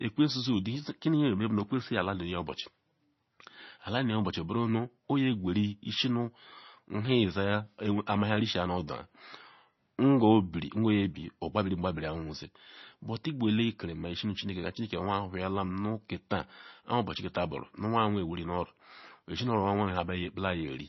ekwesu zor odu kiniyayeme bu ekwesu yalanuni obuchi yalayini obuchi burunu oye eqweri yisinu nhe iyamahia risia nu odua ngo ibire ngo oyebi ogbabiri ikerima yisi nu chineke chineke nu anwa nen wuri nu oro nu ezinu oro anwa wen mhe hayeri